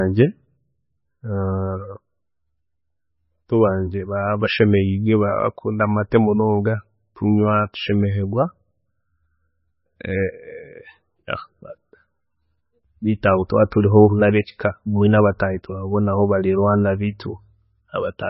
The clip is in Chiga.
bangye, bato bangye baraba bashemeriirwe, barakunda amate munonga tunywa tushererwa, beitu aho turaba turiho nabekika, hamwe nabataahi turababonaho bariranwa beitu, nabataahi